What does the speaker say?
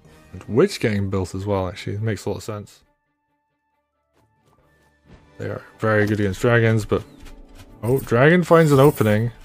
And Witch getting built as well, actually. It makes a lot of sense. They are very good against dragons, but... Oh, dragon finds an opening.